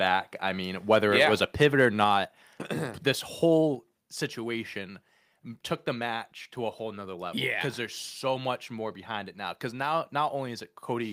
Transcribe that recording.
back. I mean, whether yeah. it was a pivot or not, this whole situation took the match to a whole nother level. Yeah, because there's so much more behind it now. Because now, not only is it Cody